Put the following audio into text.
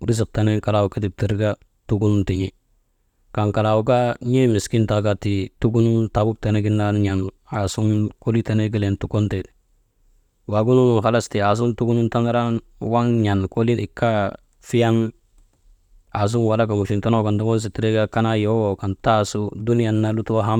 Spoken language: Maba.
rizik tenen kalagu ketip tir ka, tukunun tin̰i. Kaŋ kalak gu kaa n̰ee mikin taa kaa, tii tukunun tabuk tenegin naanu n̰an aasuŋun kolii tenee kelen tukon te, waagunungu tii halas tukunun tanaraa taanu, waŋ n̰an kolin ikka fiyan, aasuŋun walak muchoŋ tenegu kan ti wansa tiree kaa kayaa yowoo, taa su dunuyan naa lutoo